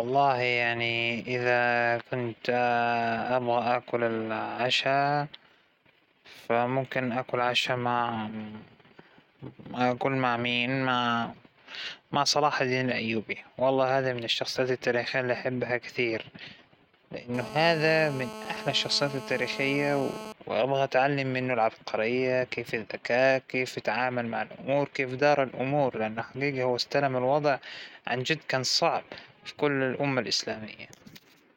لكن تحكينى عن شخصية تاريخية واحدة، لا ما أظن راح تكفينى أبى زيادة بعد.